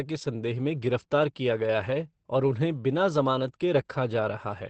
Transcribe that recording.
के संदेह में गिरफ्तार किया गया है और उन्हें बिना जमानत के रखा जा रहा है।